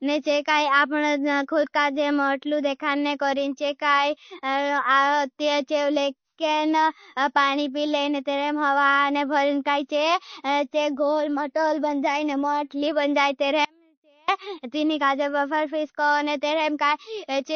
जैकाई। अपने कुछ काजे मोतलु देखाने कहरें जैकाई आत्ये चेवलेखें। पानी पिलें तरहें हवां आने भ्रें जैकाई जैकाई गोल, मटोल, मोतली बंजाएं। तेरेम तीनी काजे बाफर फिसको ने तेरेम काजे